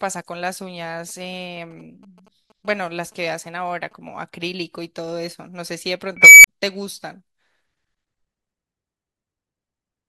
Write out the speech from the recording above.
pasa con las uñas, em, bueno, las que hacen ahora, como acrílico y todo eso. No sé si de pronto te gustan.